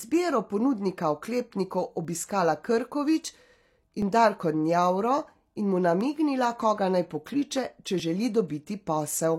izbiro ponudnika oklepnikov obiskala Krkovič in Darko Njavro in mu namignila, koga naj pokliče, če želi dobiti posel.